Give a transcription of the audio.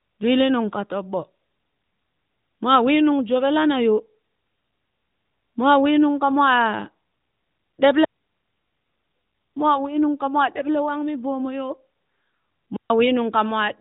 dwiliinung ka tob ɓo mwaa wii nung joɓe lana yo, mwaa wii nung ka mwaa ɗeɓle mwaa wii nung ka mwaa ɗeɓle wangmi voomo yo, wii nung ka mwaa